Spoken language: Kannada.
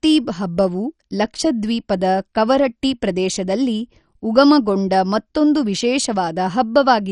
ರತೀಬ್ ಹಬ್ಬವು ಲಕ್ಷದ್ವೀಪದ ಕವರಟ್ಟಿ ಪ್ರದೇಶದಲ್ಲಿ ಉಗಮಗೊಂಡ ಮತ್ತೊಂದು ವಿಶೇಷವಾದ ಹಬ್ಬವಾಗಿದೆ.